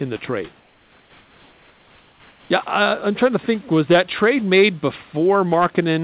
in the trade. Yeah, I, I'm trying to think. Was that trade made before Markkanen